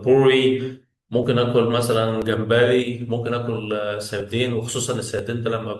بوري ممكن اكل مثلا جمبري ممكن اكل آه، سردين وخصوصا السردين ده لما